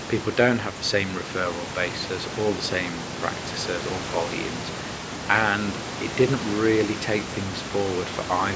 People don't have the same referral bases or the same practices or volumes. And it didn't really take things forward for either